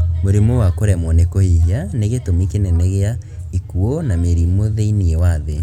Mũrimũ wa kũremwo nĩ kũhihia nĩ gĩtũmi kĩnene gĩa ikuũ na mĩrimũ thĩiniĩ wa thĩ